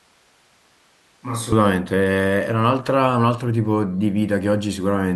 Ma assolutamente, eh, era un'altra- un altro tipo di vita che oggi